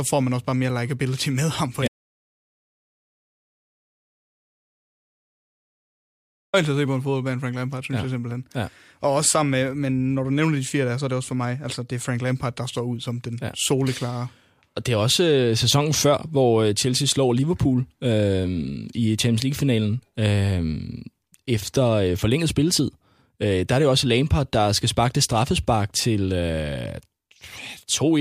får man også bare mere likability med ham på en fornøjelse at se på en fodboldbane, Frank Lampard, synes ja. jeg simpelthen. Ja. Og også sammen med, men når du nævner de fire der, så er det også for mig, altså det er Frank Lampard, der står ud som den ja. soleklare og det er også øh, sæsonen før, hvor øh, Chelsea slår Liverpool øh, i Champions League-finalen øh, efter øh, forlænget spilletid. Øh, der er det jo også Lampard, der skal sparke det straffespark til øh, 2-1 eller